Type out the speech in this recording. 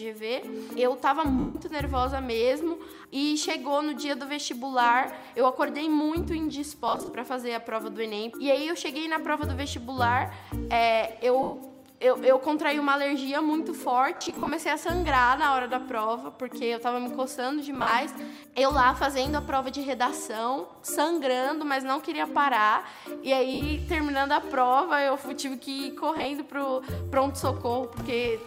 FGV. Eu tava muito nervosa mesmo e chegou no dia do vestibular, eu acordei muito indisposta para fazer a prova do Enem. E aí eu cheguei na prova do vestibular, é, eu eu, eu contraí uma alergia muito forte e comecei a sangrar na hora da prova, porque eu tava me coçando demais. Eu lá fazendo a prova de redação, sangrando, mas não queria parar. E aí, terminando a prova, eu tive que ir correndo pro pronto-socorro, porque